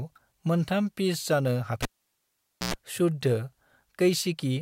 मोनथाम पिच जानो शुद्ध, कैशिकी